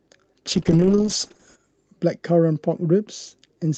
Chicken Noodles Blackcurrant Pork Ribs and